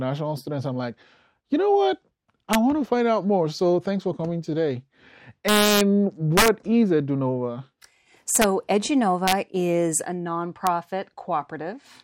international students. I'm like, you know what? I want to find out more. So thanks for coming today. And what is Edunova? So Edunova is a nonprofit cooperative